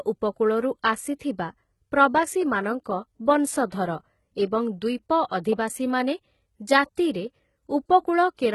ଉପକୂଳରୁ ଆସିଥିବା ପ୍ରବାସୀମାନଙ୍କ ବଂଶଧର, ଏବଂ ଦ୍ୱୀପ ଅଧିବାସୀମାନେ ଜାତିରେ ଉପକୂଳ